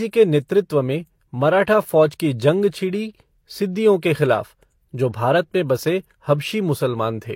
के नेतृत्व में मराठा फ़ौज की जंग छिड़ी सिद्दियों के खिलाफ़, जो भारत में बसे हबशी मुसलमान थे।